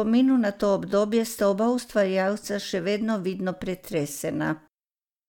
spominu na to obdobje sta oba ustvarjalca še vedno vidno pretresena.